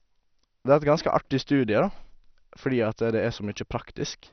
Det er et ganske artig studie, da, fordi at det er så mye praktisk.